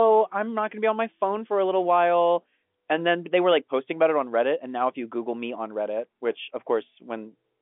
"Oh, I'm not going to be on my phone for a little while." And then they were like posting about it on Reddit, and now if you Google me on Reddit, which of course when